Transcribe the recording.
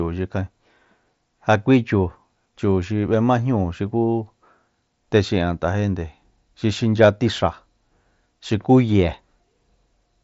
kjua xikljaen ja kui chu- chu xi b'emá jñú kú texin'a t'ajénde xi xinchya tixa xuku ye